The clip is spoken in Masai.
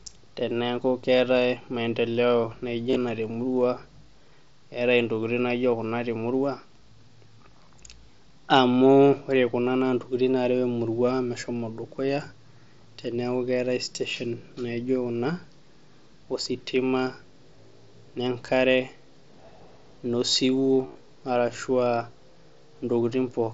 maendeleo najio ena temurua etae intokitin najio, ore naa intokitin nareo emuruang dukuya naa keetae station najio kuna ositima inengare inosiwuo, arashu aa intokitin pooki,